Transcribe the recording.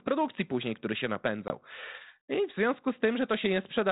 produkcji później, który się napędzał. I w związku z tym, że to się nie